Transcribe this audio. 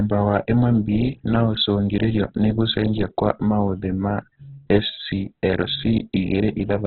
wa 1B noũcũngĩrĩrio nĩ gũcenjia kwa maũthĩ ma SLC26A2